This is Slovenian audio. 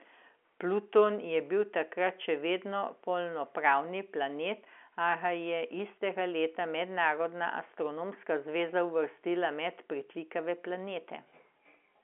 Pluton je bil takrat še vedno polnopravni planet, a ga je istega leta Mednarodna astronomska zveza uvrstila med pritlikave planete.